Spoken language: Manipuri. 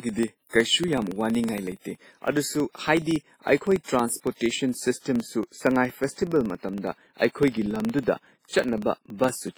ꯀꯩꯁꯨ ꯌꯥꯝ ꯋꯥꯅꯤꯡꯉꯥꯏ ꯂꯩꯇꯦ ꯑꯗꯨꯁꯨ ꯍꯥꯏꯗꯤ ꯑꯩꯈꯣꯏ ꯇ꯭ꯔꯥꯟꯁꯄꯣꯔꯇꯦꯁꯟ ꯁꯤꯁꯇꯦꯝꯁꯨ ꯁꯉꯥꯏ ꯐꯦꯁꯇꯤꯕꯦꯜ ꯃꯇꯝꯗ ꯑꯩꯈꯣꯏꯒꯤ ꯂꯝꯗꯨꯗ ꯆꯠꯅꯕ ꯕꯁ ꯁꯨ